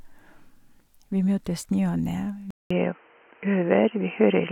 Vi møtes ny og ne, vi øver, vi hører